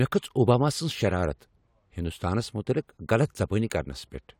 مےٚ کھژ اوباما سٕنز شرارت ہندوستانس متعلق غلط زبٲنی کرنس پیٹھ ۔